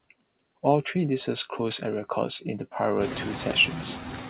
all three indices closed at records in the prior two sessions